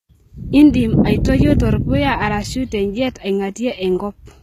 indim aitoyio terpuya arashu tenjit aingatie enkop